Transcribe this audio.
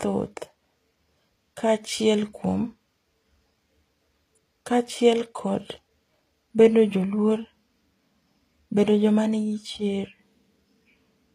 mathoth kaachiel kod bedo joluor, bedo jomanigi chir,